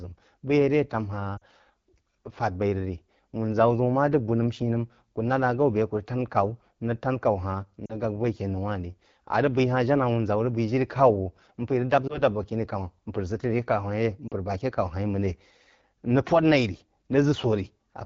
Bəg yí a ré tām há-hn fād baí rəg rí, wūnʒawú ʒəun ma d’əgh bú nəm shi-nəm kú nád ná gaú bē a kú vəg tān k’au, n rəg tān k’au ha-hn rəg gāg bú a ké noǔ-wan-rí a rəg b’eí hah-n, ján hahn wūn ʒawú rəg b’eí jirí k’au-wú, mp’eí rəg dāp ʒō dāp abō khuní – kámā “mpər sə bá aké k’au ha-hn rí ré? Mpər bá aké k’au ha-hn rí ma ré? Ń rəg pōt naī rí, rəg ʒə sō rí,